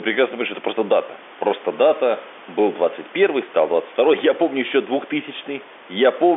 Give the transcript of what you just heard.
прекрасно понимаем, что это просто дата. Просто дата. Был 21 стал 22 Я помню еще 2000 Я